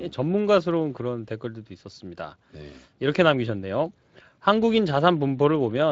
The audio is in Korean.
전문가스러운 그런 댓글들도 있었습니다. 네. 이렇게 남기셨네요. 한국인 자산 분포를 보면